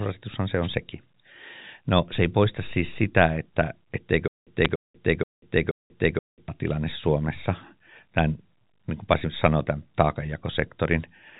kustannusrasitushan se on sekin. No se ei poista siis sitä, että etteikö tilanne Suomessa, tämän, niin kuin Pasi sanoi, tämän taakanjakosektorin.